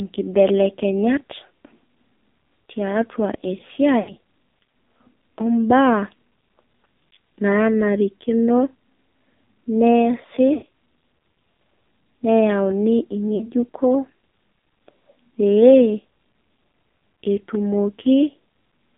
nkibelekenyat, tiatua esiai obaa, naanarikino neesie neyauni ingejuko pee etumoki